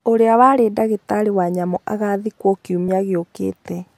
ũrĩa warĩ ndagĩtarĩ wa nyamũ agathikwo kiumia gĩũkite